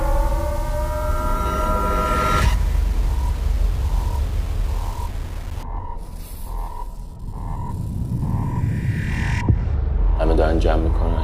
دارن جمع میکنن